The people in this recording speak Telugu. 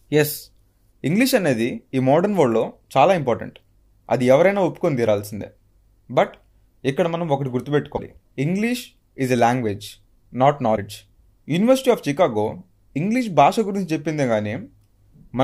ఎస్ ఇంగ్లీష్ అనేది ఈ మోడర్న్ వరల్డ్లో చాలా ఇంపార్టెంట్ అది ఎవరైనా ఒప్పుకొని తీరాల్సిందే బట్ ఇక్కడ మనం ఒకటి గుర్తుపెట్టుకోవాలి English is a language not knowledge university of Chicago English భాష గురించి చెప్పిందే కానీ